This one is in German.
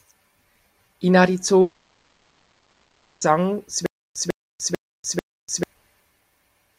In Arizona Gesangswettbewerb